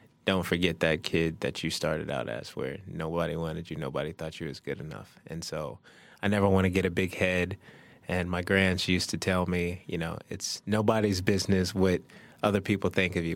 don't forget that kid that you started out as, where nobody wanted you, nobody thought you was good enough. And so I never want to get a big head. And my grand, she used to tell me, you know, it's nobody's business what other people think of you,